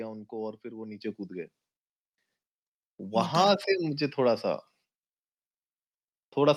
दिया उनको और फिर वो नीचे कूद गए वहां से मुझे थोड़ा सा थोड़ा